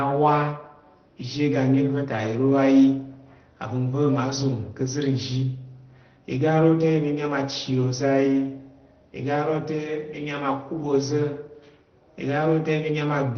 ro te mi nyan achi oza̱ ayi, iga ro te mi nyan akup oza̱